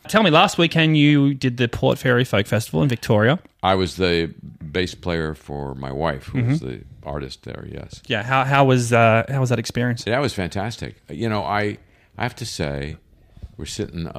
Tell me, last weekend you did the Port Fairy Folk Festival in Victoria. I was the bass player for my wife, who was mm-hmm. the artist there. Yes, Yeah, how how was uh, how was that experience? that was fantastic. You know, I I have to say, we're sitting